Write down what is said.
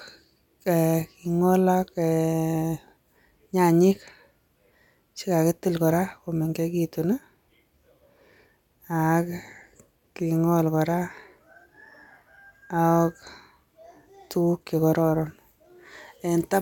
eeh king'ol ak eeh nyanyik chekakitil kora komeng'ekitun ii ak king'ol kora ak tukuk chekororon, en